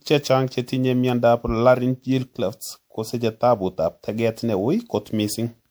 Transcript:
chechang che tinye miondap laryngeal clefts kosichetaputap teget neui kot missing.